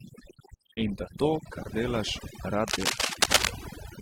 In da to, kar delaš, rad delaš.